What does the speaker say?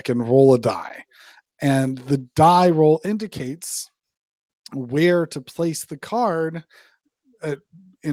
and roll a die, and the die roll indicates where to place the card at, uh,